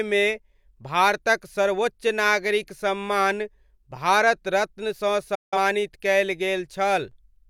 भारतक सर्वोच्च नागरिक सम्मान भारत रत्नसँ सम्मानित कयल गेल छल।